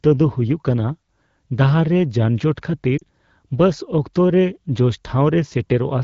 ᱫᱚ ᱦᱩᱭᱩᱜ ᱠᱟᱱᱟ ᱰᱟᱦᱟᱨ ᱨᱮ ᱡᱟᱱᱡᱚᱴ ᱠᱷᱟᱹᱛᱤᱨ ᱵᱟᱥ ᱚᱠᱛᱚᱨᱮ ᱡᱚᱥᱴᱷᱟᱶ ᱨᱮᱭ ᱥᱮᱴᱮᱨᱟ